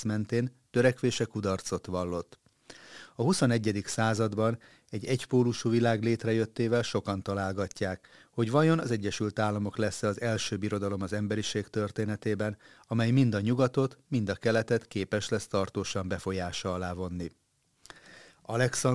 mentén, törekvése kudarcot vallott. A 21. században egy egypólusú világ létrejöttével sokan találgatják, hogy vajon az Egyesült Államok lesz-e az első birodalom az emberiség történetében, amely mind a nyugatot, mind a keletet képes lesz tartósan befolyása alá vonni. Alexandros,